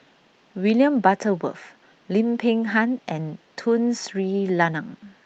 William Butterworth Lim Peng Han and Tun Sri Lanang